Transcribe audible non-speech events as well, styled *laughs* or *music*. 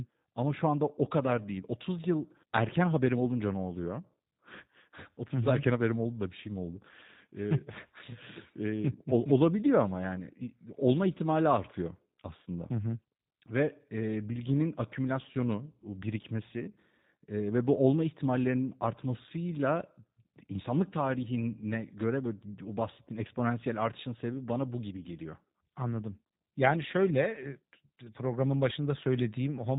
Ama şu anda o kadar değil. 30 yıl erken haberim olunca ne oluyor? 30 *laughs* yıl erken haberim oldu da bir şey mi oldu? Ee, *laughs* e, ol, olabiliyor ama yani olma ihtimali artıyor aslında. Hı hı. Ve e, bilginin akümülasyonu, birikmesi e, ve bu olma ihtimallerinin artmasıyla insanlık tarihine göre böyle o bahsettiğin eksponansiyel artışın sebebi bana bu gibi geliyor. Anladım. Yani şöyle e, programın başında söylediğim Home